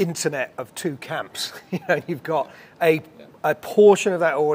internet of two camps. you know, you've got a a portion of that